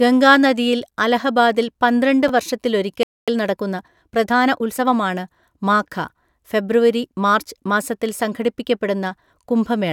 ഗംഗാനദിയിൽ അലഹബാദിൽ പന്ത്രണ്ട് വർഷത്തിലൊരിക്കൽ നടക്കുന്ന പ്രധാന ഉത്സവമാണ് മാഘ (ഫെബ്രുവരി മാർച്ച്) മാസത്തിൽ സംഘടിപ്പിക്കപ്പെടുന്ന കുംഭമേള.